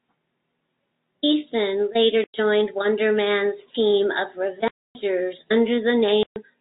Ethan later joined Wonder Man's team of Revengers under the name